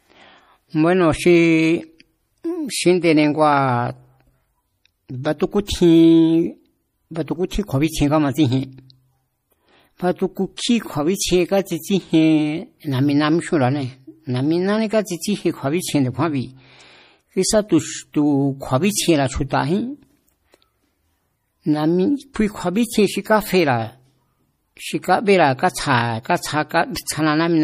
Bueno̱ xii, xinde̱ne̱ ngua̱ matu kútjiin, matukútjín kju̱a̱bítsjien kamatsíjien, matu jkukjí kju̱a̱bítsjien kátsitsíjien na̱'mina míxúnra̱ané, na̱'minání kátsitsíjien kju̱a̱bítsjien nde̱kjúánbi̱, kísa tu̱ kju̱a̱bítsjienra̱ chju̱ta̱jín, na̱'mi, kui kju̱a̱bítsjien xi káfera̱ xi kábera̱ katsjara̱, a̱ katsja a̱ katsjana̱ na̱'mina